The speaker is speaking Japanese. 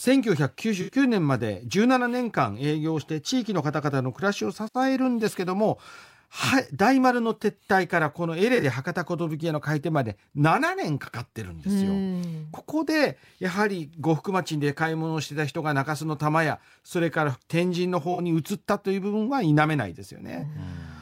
ー、1999年まで17年間営業して地域の方々の暮らしを支えるんですけどもは大丸の撤退からこのエレで博多寿屋の開店まで7年かかってるんですよ。ここでやはり呉服町で買い物をしてた人が中洲の玉屋それから天神の方に移ったという部分は否めないですよね。